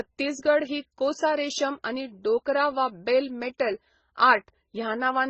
छत्तीसगड ही कोसा रेशम आनी डोकरा वा बेल मेटल आर्ट ह्या नांवान